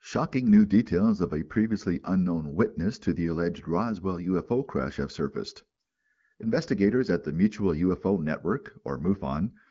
Shocking new details of a previously unknown witness to the alleged Roswell UFO crash have surfaced. Investigators at the Mutual UFO Network, or MUFON,